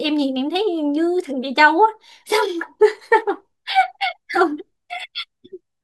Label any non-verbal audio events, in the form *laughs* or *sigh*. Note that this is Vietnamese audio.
em nhìn em thấy như thằng chạy trâu á *laughs* không